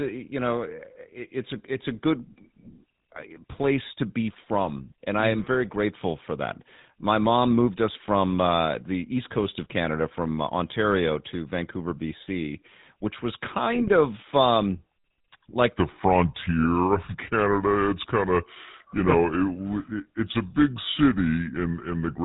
uh, you know it, it's a it's a good place to be from and i am mm-hmm. very grateful for that my mom moved us from uh, the east coast of canada from uh, ontario to vancouver bc which was kind of um, like the frontier of canada it's kind of you know it, it's a big city in, in the